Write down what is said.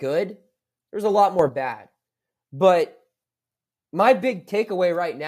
good. There was a lot more bad. But my big takeaway right